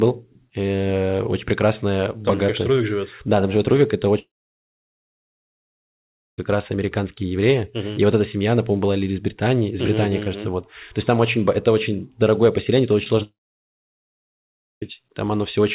был. Э, очень прекрасное, богатое... Мне Рувик живет. Да, там живет Рувик, это очень как раз американские евреи, и вот эта семья, она, по-моему, была или из Британии, из Британии, кажется, вот. То есть там очень, это очень дорогое поселение, это очень сложно жилплощадь, там оно все очень